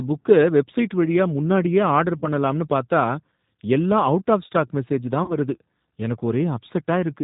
புக்க வெப்சைட் வழியா முன்னாடியே ஆர்டர் பண்ணலாம்னு பாத்தா எல்லாம் அவுட் ஆஃப் ஸ்டாக் மெசேஜ் தான் வருது, எனக்கு ஒரே அப்செட்டா இருக்கு.